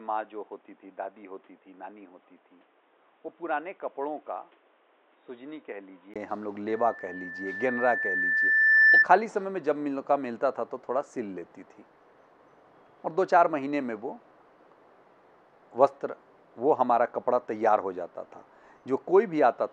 माँ जो होती थी दादी होती थी नानी होती थी वो पुराने कपड़ों का सुजनी कह लीजिए हम लोग लेवा कह लीजिए गेनरा कह लीजिए वो खाली समय में जब मिलका मिलता था तो थोड़ा सिल लेती थी और दो चार महीने में वो वस्त्र वो हमारा कपड़ा तैयार हो जाता था जो कोई भी आता